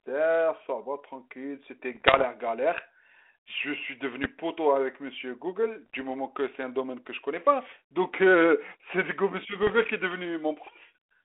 master, ça va, tranquille, c'était galère, galère. Je suis devenu poteau avec Monsieur Google, du moment que c'est un domaine que je connais pas. Donc, euh, c'est du coup Monsieur Google qui est devenu mon prof.